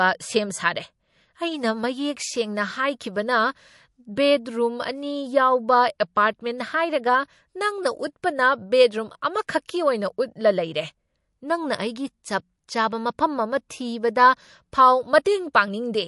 ꯁꯦꯝ ꯁꯥꯔꯦ ꯫ ꯑꯩꯅ ꯃꯌꯦꯛ ꯁꯦꯡꯅ ꯍꯥꯏꯈꯤꯕꯅ ꯕꯦꯗꯔꯨꯝ ꯑꯅꯤ ꯌꯥꯎꯕ ꯑꯦꯄꯥꯔ꯭ꯠꯃꯦꯟ ꯍꯥꯏꯔꯒ ꯅꯪꯅ ꯎꯠꯄꯅ ꯕꯦꯗꯔꯨꯝ ꯑꯃꯈꯛꯀꯤ ꯑꯣꯏꯅ ꯎꯠꯂ ꯂꯩꯔꯦ꯫ ꯅꯪꯅ ꯑꯩꯒꯤ ꯆꯞ ꯆꯥꯕ ꯃꯐꯝ ꯑꯃ ꯊꯤꯕꯗ ꯐꯥꯎ ꯃꯇꯦꯡ ꯄꯥꯡꯅꯤꯡꯗꯦ꯫